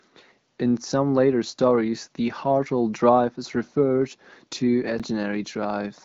In some later stories the Haertel drive is referred to as "Imaginary drive".